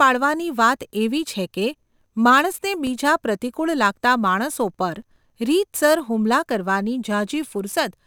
પાડવાની વાત એવી છે કે, માણસને બીજા પ્રતિકૂળ લાગતા માણસો પર, રીતસર હુમલા કરવાની ઝાઝી ફુરસદ